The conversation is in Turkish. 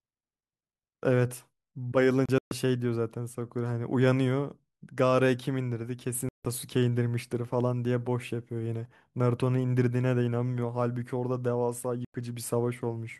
Evet. Bayılınca da şey diyor zaten Sakura hani uyanıyor. Gaara'ya kim indirdi? Kesin Sasuke indirmiştir falan diye boş yapıyor yine. Naruto'nun indirdiğine de inanmıyor. Halbuki orada devasa yıkıcı bir savaş olmuş.